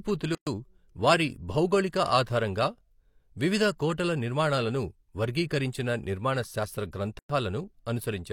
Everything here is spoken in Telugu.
రాజపూతులు వారి భౌగోళిక ఆధారంగా వివిధ కోటల నిర్మాణాలను వర్గీకరించిన నిర్మాణ శాస్త్ర గ్రంథాలను అనుసరించారు.